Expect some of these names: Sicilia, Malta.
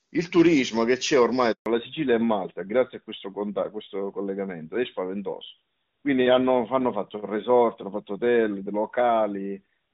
il turismo che c'è ormai la Sicilia e Malta, grazie a questo, conta- questo collegamento, è spaventoso. Quindi hanno, hanno fatto resort, hanno fatto hotel, locali,